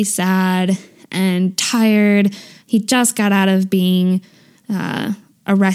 sad and tired he just got out of being uh,